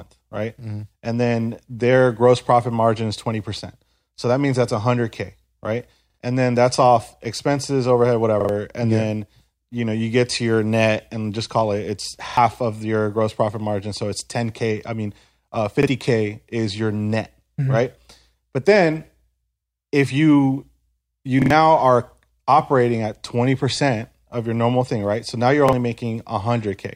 right? Mm-hmm. And then their gross profit margin is 20%. So that means that's 100k, right? And then that's off expenses, overhead, whatever, and yeah. then you know you get to your net and just call it it's half of your gross profit margin so it's 10k i mean uh, 50k is your net, mm-hmm. right? But then if you you now are operating at 20% of your normal thing, right? So now you're only making 100k.